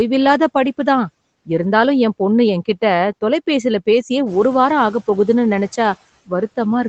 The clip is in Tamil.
ஓய்வில்லாத படிப்பு தான். இருந்தாலும் என் பொண்ணு என்கிட்டே தொலைபேசில பேசியே ஒரு வாரம் ஆகப் போகுதுன்னு நினச்சா வருத்தமா